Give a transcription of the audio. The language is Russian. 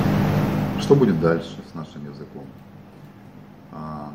что будет дальше с нашим языком, а,